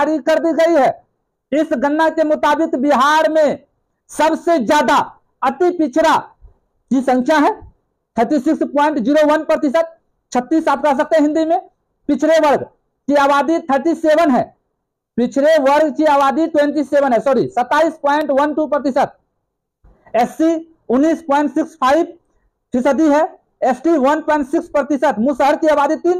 जारी कर दी गई है इस गन्ना के मुताबिक बिहार में सबसे ज्यादा अति पिछड़ा की संख्या है thirty six point zero one प्रतिशत छत्तीस आप कह सकते हैं हिंदी में पिछड़े वर्ग की आबादी थर्टी सेवन है पिछड़े वर्ग की आबादी ट्वेंटी सेवन है सॉरी सत्ताईस पॉइंट वन टू प्रतिशत एस सी 19.65 फीसदी है एस टी वन प्रतिशत मुसहर की आबादी तीन